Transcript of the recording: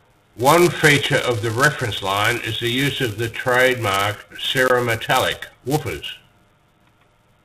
One feature of the Reference line is the use of the trademark Cerametallic woofers.